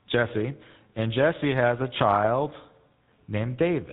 Jesse. And Jesse has a child named David.